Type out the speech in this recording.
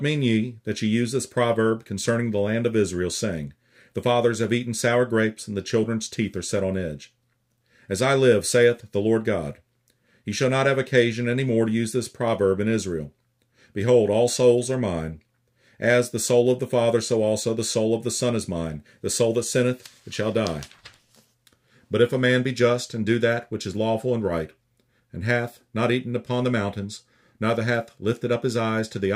mean ye that ye use this proverb concerning the land of Israel, saying, The fathers have eaten sour grapes, and the children's teeth are set on edge? As I live, saith the Lord God, ye shall not have occasion any more to use this proverb in Israel. Behold, all souls are mine. As the soul of the Father, so also the soul of the Son is mine. The soul that sinneth, it shall die. But if a man be just, and do that which is lawful and right, and hath not eaten upon the mountains, neither hath lifted up his eyes to the